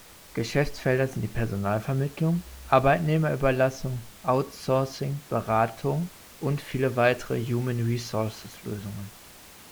Geschäftsfelder sind die Personalvermittlung, Arbeitnehmerüberlassung, Outsourcing, Beratung und viele weitere Human-Resources-Lösungen.